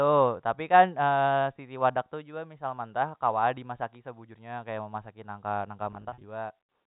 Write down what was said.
Itu tapi kan si tiwadak tu jua misalnya mantah kawa ai dimasaki sabujurnya kaya memasaki nangka- nangka mentah jua